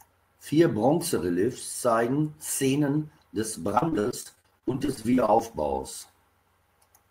Vier Bronzereliefs zeigen Szenen des Brandes und des Wiederaufbaus.